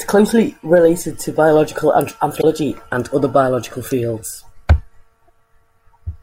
is closely related to biological anthropology and other biological fields.